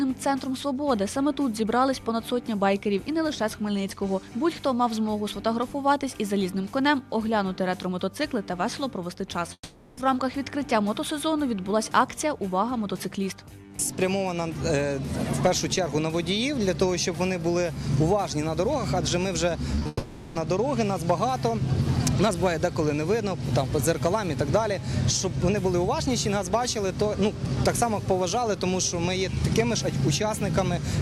центром свободи. Саме тут зібрались понад сотня байкерів і не лише з Хмельницького. Будь-хто мав змогу сфотографуватись із залізним конем, оглянути ретро-мотоцикли та весело провести час. в рамках відкриття мотосезону відбулася акція Увага мотоцикліст. Спрямована е, в першу чергу на водіїв для того, щоб вони були уважні на дорогах, адже ми вже на дороги, нас багато. Нас буває деколи не видно, там по зеркалам і так далі. Щоб вони були уважніші, нас бачили, то ну так само поважали, тому що ми є такими ж учасниками